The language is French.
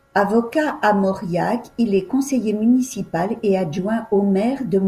Avocat à Mauriac, il est conseiller municipal et adjoint au maire de